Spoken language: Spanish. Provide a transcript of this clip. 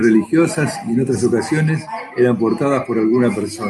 religiosas y en otras ocasiones eran portadas por alguna persona.